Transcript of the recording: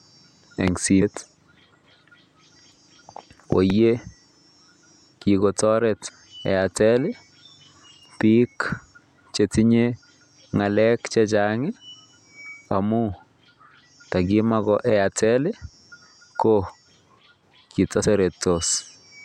en simoit koiye kikotaret Airtel bik chetinye ngalek chechang amun ntakimakoairtel ko kitaseretos